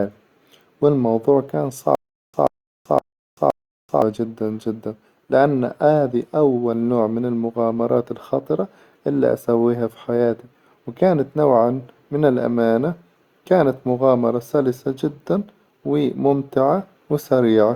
والموظوع كان صعب جدا جدا، لأن هذي أول نوع من المغامرات الخطرة إللي أسويها في حياتي، وكانت نوعا من الأمانة كانت مغامرة سلسة جدا وممتعة وسريعة.